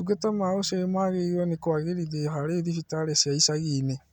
Motungata ma ũciari magĩrĩirwo nĩ kwagĩrithio harĩ thibitarĩ cia icagi-inĩ